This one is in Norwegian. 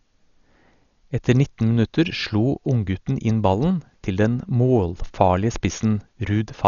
Etter 19 minutter slo unggutten inn ballen til den målfarlige spissen Ruud